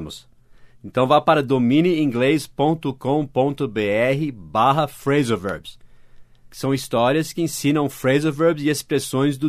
Então vá para domineinglês.com.br barra phrasal verbs, que são histórias que ensinam phrasal verbs e expressões do